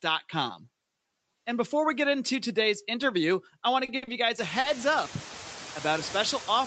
And before we get into today's interview, I want to give you guys a heads up about a special